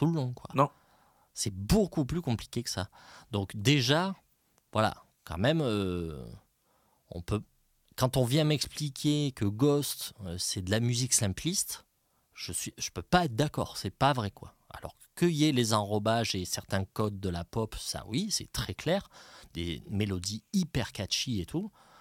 tout le long. Quoi. Non. C'est beaucoup plus compliqué que ça. Donc déjà, voilà, quand même, on peut, quand on vient m'expliquer que Ghost, euh, c'est de la musique simpliste, je ne je peux pas être d'accord, c'est pas vrai quoi. Alors qu'il y ait les enrobages et certains codes de la pop, ça oui, c'est très clair, des mélodies hyper catchy et tout.